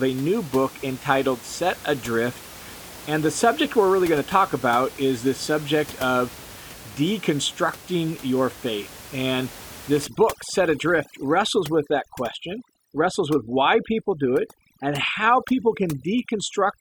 a new book entitled Set Adrift. And the subject we're really going to talk about is the subject of deconstructing your faith. And this book, Set Adrift, wrestles with that question, wrestles with why people do it, and how people can deconstruct